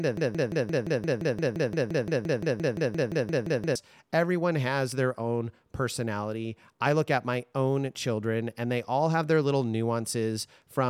everyone has their own personality. I look at my own children and they all have their little nuances from